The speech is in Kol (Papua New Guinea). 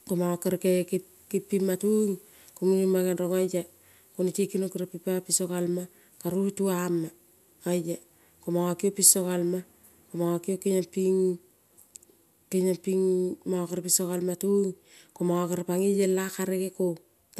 komongo kere kempima tongi, ko munge ngema rong oia, konete kinong keniong ping poi piso galma karu tuang, oia komongo kingong keniong ping mogo kere pingso galma tongi ko mongo kere pangoi elea kagere kong